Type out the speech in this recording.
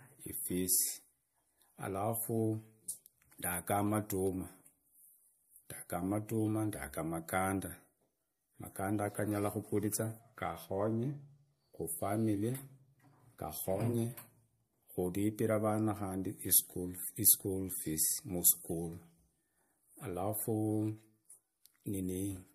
ifisi vana alafu daga maduna nduga maduma ndaga muganda magandaga nyarakuria gakonye ku familia ga konye kuripiranvana khandi ischool fees musukuru